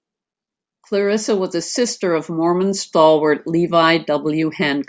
Clarissa was a sister of Mormon stalwart Levi W. Hancock.